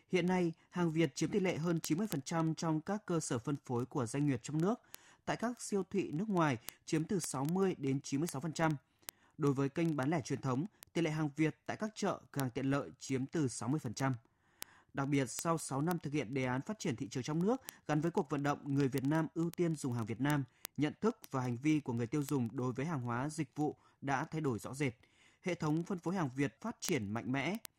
hiện nay hàng Việt chiếm tỷ lệ hơn 90% trong các cơ sở phân phối của doanh nghiệp trong nước, tại các siêu thị nước ngoài chiếm từ 60 đến 96%. Đối với kênh bán lẻ truyền thống, tỷ lệ hàng Việt tại các chợ, càng tiện lợi chiếm từ 60%. Đặc biệt, sau 6 năm thực hiện đề án phát triển thị trường trong nước gắn với cuộc vận động người Việt Nam ưu tiên dùng hàng Việt Nam, nhận thức và hành vi của người tiêu dùng đối với hàng hóa dịch vụ đã thay đổi rõ rệt. Hệ thống phân phối hàng Việt phát triển mạnh mẽ.